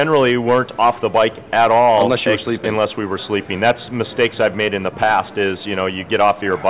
generally weren't off the bike at all. Unless you were sleeping. Unless we were sleeping. That's mistakes I've made in the past is, you know, you get off your